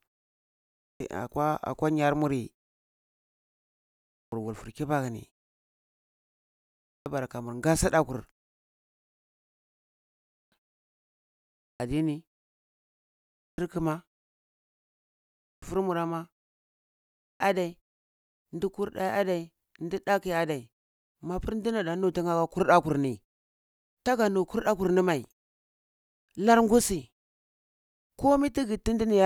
akwa nyar muri mur wulfir kibakyni bara mur ga sadaq ur adini thalkama wulfurmurama adeh, nda dakwu ma adeh mapiur ndanam a nuteye aka dakur ni taga nhu dakur ni meh lar ngusi kome ti ndini tana